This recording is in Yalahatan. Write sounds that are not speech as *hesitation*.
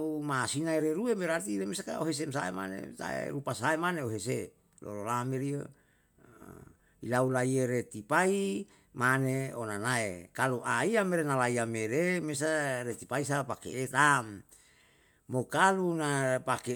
lau ma'asina reruwe berarti reme saka ohesem sahae mane, tae rupa sahae mane, ohese, rorolam meri yo, *hesitation* ilau laiyere tipai mane onanae, kalu aiya mere nalayam mere, mesa retipai sa pake'e tam. Mo kalu na pake'e